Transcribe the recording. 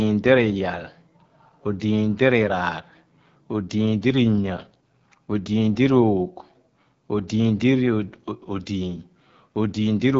di, iraar, odiiny di-inyaa, odiiny di oogh, odiiny di